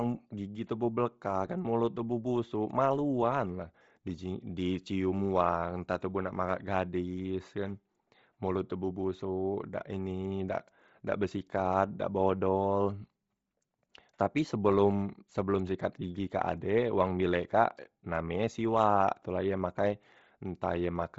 wang gigi tu be beleka kan molot toboh bosok maluan la di ci diciom uwang, ntah toboh nak marak gadis kan molot toboh bosok dak ini dak dak be sikat dak be odol, tapi sebelom sebelom sikat gigi kak ade wang bilek kak name e siwak, tu la ye makai ntah ye